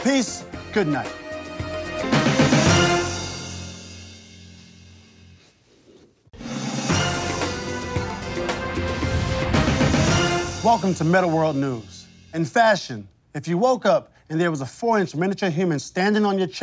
Peace. Good night. Welcome to Metta World News. In fashion, if you woke up and there was a four-inch miniature human standing on your